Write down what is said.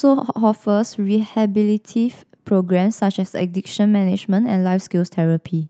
offers rehabilitative programmes such as addiction management and life skills therapy